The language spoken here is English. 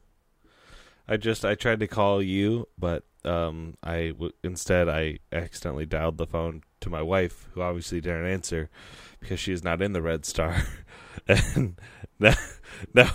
I just I tried to call you, but um, I w- instead I accidentally dialed the phone to my wife, who obviously didn't answer because she is not in the Red Star, and now, now